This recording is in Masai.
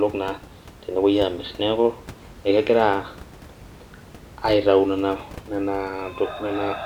naa tenepwoi aamirr. Neeku egira aitau nena